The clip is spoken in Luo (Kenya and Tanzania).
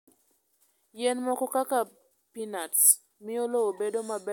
Yien moko kaka peanuts, miyo lowo bedo maber